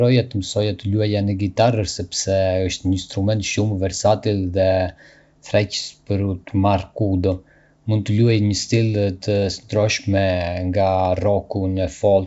të mësoja të luaja në gitarë sepse është një instrument shumë versatil dhe tërheqës për t'u marrë kudo. Mund të luaj në stile të ndryshme, nga rocku në folk,